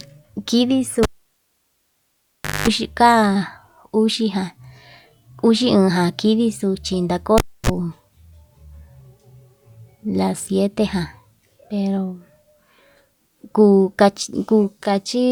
kidii xuu uxika uxi ján uxi o'on jan kidii xuu chindakoxu las siete ján, pero kuu kachi kuu kachí